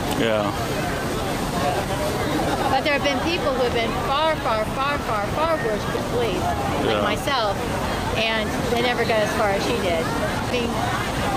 Yeah. But there have been people who have been far, far, far, far, far worse the police, yeah. like myself, and they never got as far as she did. Having